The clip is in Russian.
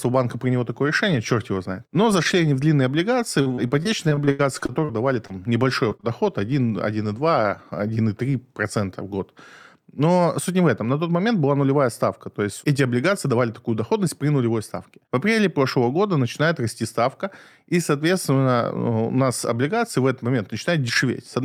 банка приняло такое решение, черт его знает. Но зашли они в длинные облигации, ипотечные облигации, которые давали там небольшой доход, 1, 1,2, 1,3% в год. Но суть не в этом. На тот момент была нулевая ставка. То есть эти облигации давали такую доходность при нулевой ставке. В апреле прошлого года начинает расти ставка. И, соответственно, у нас облигации в этот момент начинают дешеветь. С одной